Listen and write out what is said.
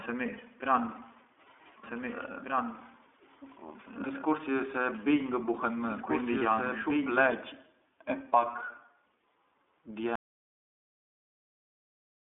e mirë pran diskursi ë se bijë ngë buhen më, quindi jan shum pleq e pak djemp,